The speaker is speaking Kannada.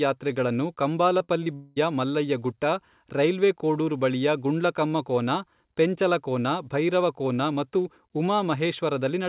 ಯಾತ್ರೆಗಳನ್ನು ಕಂಬಾಲಪಲ್ಲಿ ಮಲ್ಲಯ್ಯ ಗುಟ್ಟ, ರೈಲ್ವೆ ಕೋಡೂರು ಬಳಿಯ ಗುಂಡ್ಲಕಮ್ಮ ಕೋನ, ಪೆಂಚಲಕೋನ, ಭೈರವಕೋನ ಮತ್ತು ಉಮಾ ಮಹೇಶ್ವರದಲ್ಲಿ